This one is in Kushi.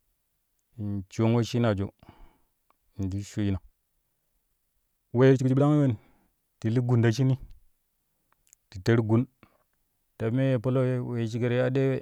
in shiwon wesshinaju in ti shuyyina wee shikju ɓarangi wen ti li gun ta shunii ti ter gun ta mee palau ye wee shigoro aɗewe